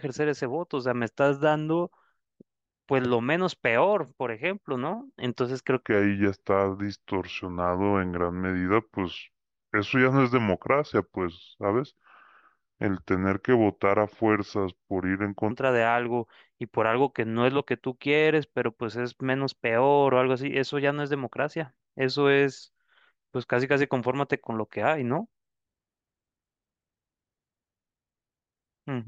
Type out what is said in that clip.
ejercer ese voto? O sea, me estás dando, pues, lo menos peor, por ejemplo, ¿no? Entonces creo que ahí ya está distorsionado en gran medida, pues, eso ya no es democracia, pues, ¿sabes? el tener que votar a fuerzas por ir en contra de algo y por algo que no es lo que tú quieres, pero pues es menos peor o algo así, eso ya no es democracia. Eso es, pues casi casi confórmate con lo que hay, ¿no?